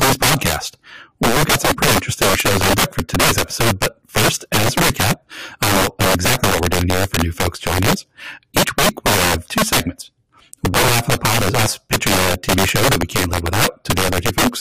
Please podcast. We've got some pretty interesting shows on deck for today's episode, but first, as a recap on, um, what, on exactly what we're doing here for new folks joining us, each week we have two segments. One half of the pod is us pitching a TV show that we can't live without to the other two folks,